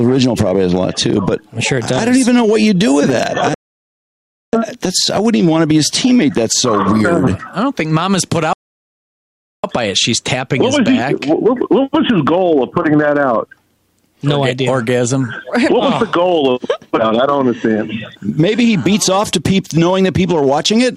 original probably has a lot too, but I'm sure it does. I don't even know what you do with that. I, that's I wouldn't even want to be his teammate. That's so weird. I don't think Mama's put out by it. She's tapping what his back. He, what, what was his goal of putting that out? No idea. Orgasm. What was oh. the goal of I don't understand. Maybe he beats off to peep knowing that people are watching it.